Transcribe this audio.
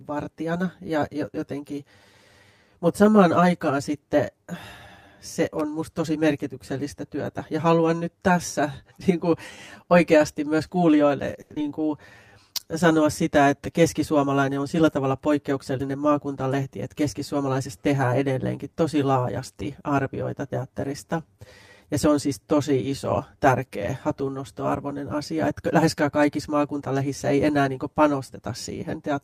vartijana ja jotenkin, mutta samaan aikaan sitten se on musta tosi merkityksellistä työtä ja haluan nyt tässä niin kuin oikeasti myös kuulijoille niin kuin sanoa sitä, että keskisuomalainen on sillä tavalla poikkeuksellinen maakuntalehti, että keskisuomalaisessa tehdään edelleenkin tosi laajasti arvioita teatterista. Ja se on siis tosi iso, tärkeä, hatunnostoarvoinen asia, että läheskään kaikissa maakuntalehissä ei enää niin panosteta siihen